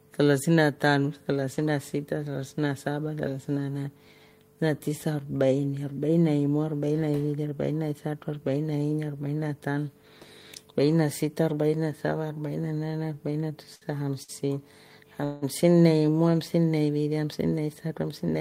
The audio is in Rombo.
selasina tanu. selasina sita selasina saba. selasina nane. selasina tisa, arobaini. arobaini na imu. arobaini na ivili. arobaini na isatru. arobaini na iinya. arobaini na tanu. arobaini na sita. arobaini na saba. arobaini na nane. arobaini na tisa. hasini, hamsini na imu. hamsini na ivili. hamsini na isatru. hamsini na